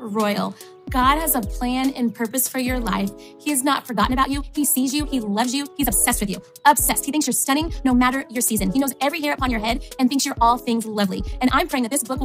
royal. God has a plan and purpose for your life. He has not forgotten about you. He sees you. He loves you. He's obsessed with you obsessed. He thinks you're stunning no matter your season. He knows every hair upon your head and thinks you're all things lovely. And I'm praying that this book will